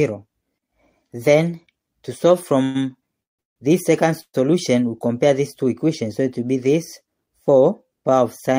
0. Then to solve from this second solution, we compare these two equations. So it will be this 4 power of sine